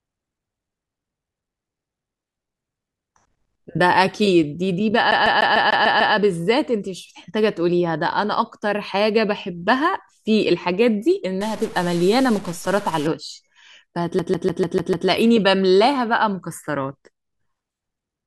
ده أكيد دي دي بقى بالذات أنت مش محتاجة تقوليها ده أنا أكتر حاجة بحبها في الحاجات دي إنها تبقى مليانة مكسرات على الوش فهتلاقيني بملاها بقى مكسرات